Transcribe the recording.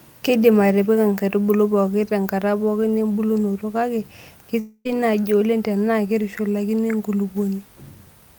Keidimi atipik nkaitubulu pooki tenkata pookin embulunoto, kake keisidai naaji oleng' tenaa keitushulakini enkulupuoni.